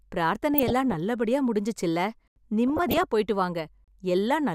பிரார்த்தனைலாம் நல்ல படியா முடிஞ்சுச்சுல்ல. நிம்மதியா போயிட்டு வாங்க. எல்லாம்